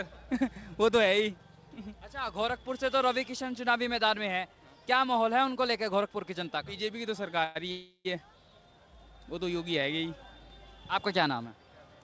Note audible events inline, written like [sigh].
brother [laughs] वो तो है ही अच्छा गोरखपुर से तो रवि किशन चुनावी मैदान में है क्या माहौल है उनको लेकर गोरखपुर की जनता बीजेपी की तो सरकार ही वो तो योगी है ही आपका क्या नाम है